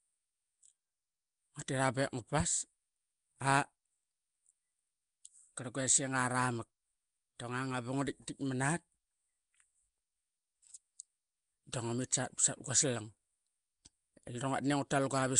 nguatitra bep ngua pas aa qar quessinga a tramak da nguang aa ba ngua ditit manat da ngua mit satt pasavat gua salang dap lirangu atit inguatal guaviski